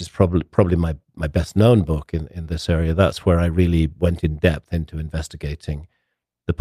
is probably probably my, my best known book in, in this area. That's where I really went in depth into investigating the